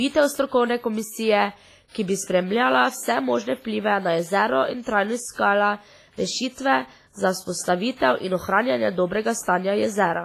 strokovne komisije, ki bi spremljala vse možne vplive na jezero in trajno iskala rešitve za vzpostavitev in ohranjanje dobrega stanja jezera.